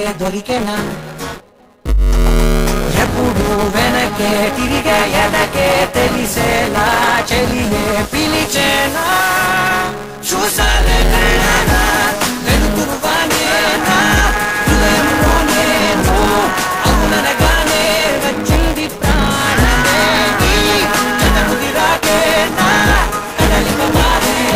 దొరికేనా ఎప్పుడు వెనకే తిరిగే ఎదకే తెలిసేలా చెలియే పిలిచేనా చూసాలే కళ్ళారా